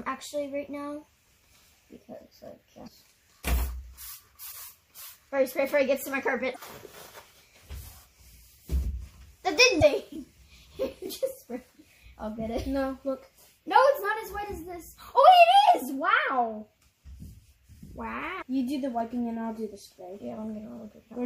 actually right now because, like, this. Alright, spray before it gets to my carpet. that did nothing! you just sprayed. I'll get it. No, look. No, it's not as wet as this. Oh, it is! Wow! Wow. you do the wiping and I'll do the spray. Yeah, I'm gonna look at Where